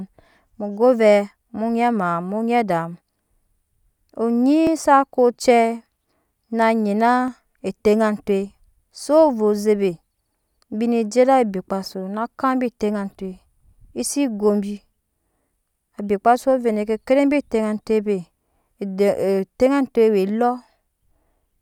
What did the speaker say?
mugo vɛɛ mu dɛɛ amam mu dɛɛ ada mu onyi sa koo ocie na nyia eteŋa atoi zo wo ovo azebe bine je ede awa ebi kpa su na kan bi teɲa atoi we elɔɔ zhoa zhaŋ so zeze muso teŋa atai be etaŋa atoi we elɔɔ